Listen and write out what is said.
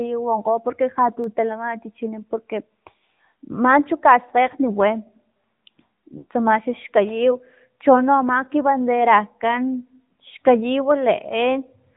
xkayiwi wonkgo porque jatu talama chichini porque manchu kaskgekgne wi, tsamalhi xkayiw, chono ama ki banderakan xkayiw leen